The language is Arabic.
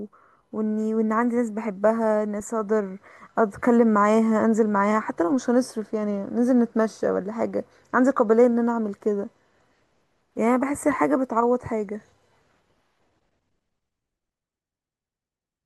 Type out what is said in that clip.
واني وان عندي ناس بحبها ناس اقدر اتكلم معاها انزل معاها حتى لو مش هنصرف يعني ننزل نتمشى ولا حاجه عندي قابليه ان انا اعمل كده يعني أنا بحس حاجه بتعوض حاجه